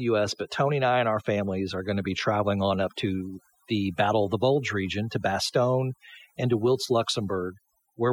U.S., but Tony and I and our families are going to be traveling on up to the Battle of the Bulge region, to Bastogne, and to Wiltz, Luxembourg, where